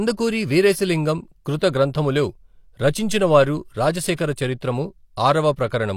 కందుకూరి వీరేశలింగం కృత గ్రంథములు, రచించినవారు రాజశేఖర చరిత్రము, ఆరవ ప్రకరణము.